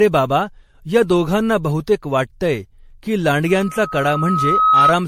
बाबा, या दोघांना बहुतेक वाटतंय की लांडग्यांचा कडा म्हणजे